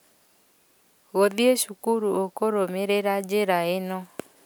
Gũthiĩ cukuru ũkũrũmĩrĩra njĩra ĩno?